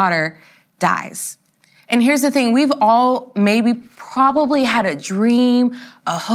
daughter dies. And here's the thing we've all maybe probably had a dream, a